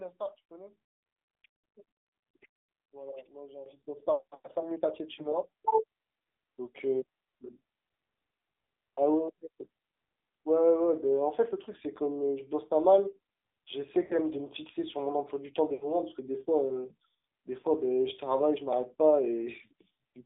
park, tu connais? Voilà, moi, j'ai un fitness park à 5 minutes à pied de chez moi. Donc, euh, ah ouais, ouais, ouais. ouais, ben, en fait, le truc, c'est comme euh, je bosse pas mal, j'essaie même de me fixer sur mon emploi du temps des parce que des fois, euh, des fois ben, je travaille, je m'arrête pas, et du